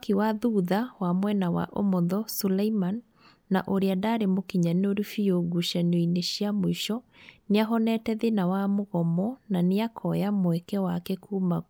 wa thutha wa mwena wa ũmotho, Suleiman, na ũrĩa ndarĩ mũkinyanĩru biũ ngucanio-ĩnĩ cia mũico nĩahonete thĩna wa mũgomo na nĩakoya mweke wake kuma